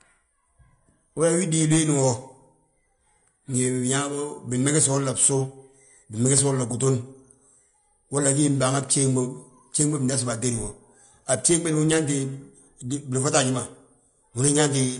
We wii diliin wo, ngi bin megesi wolla bsu, bimegesi wolla gutun, walla wii baaŋan bjéŋ wommu, bjéŋ ma bindasti bo atédi wo. A bjéŋ be du unyaanti, blúfat haji ma, unan yaanti